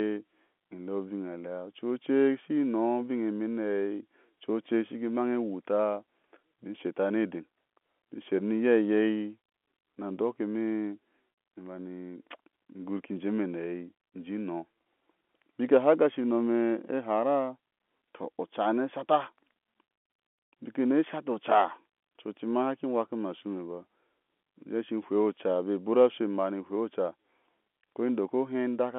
iye, i ile ubin alea ocu ocek ishik kim inɔɔ biɔe ime ni aei, ocu ocek a shiki baŋe wata ibin sheta no edeŋ i bin sher ni iyei iyei ni and ɔk ime ni ime bani in gur kal in jéme ni a aɛi in je inɔɔ bik a haŋa, a ka shi inom e ihara tɔ oca ni e shata bika ni shatu o oca ocu o ocek ma i hana ki iwa ki ime ashui ime ba. bik ujé ishi heɛi a o oca bike e bur ashui ɛmaa, ni e hwɛia oca kɔ indok ogé indaka,